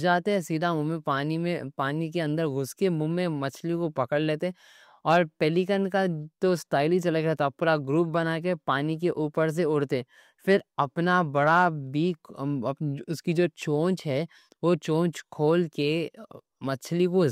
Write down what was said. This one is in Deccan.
پانی میں گھس کے مچھی کو پکڑ لیتے، اور پیلیکن کا تو اسٹائل ایچ الگ رہتا۔ اپنا گروپ بنا کے پانی کے اوپر سے اڑتے، پھر اپنا بڑا چونچ، اس کی جو چونچ ایچ نا، وہ چونچ کھول کے مچھی کو اس